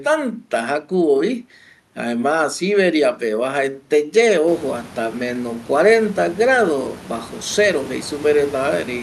täta jakuvovi jaema siberiape oajaeteye ojo hasta meno cuareta grado bajo cero jeisuperetava